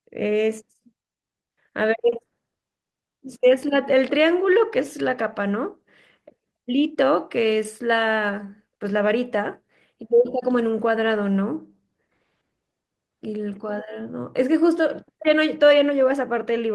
Es, a ver, es, es la- el triángulo que es la capa, ¿no? Lito, que es la, pues la varita, y luego está como en un cuadrado, ¿no? Y el cuaderno. Es que justo ya no- todavía no llevo esa parte del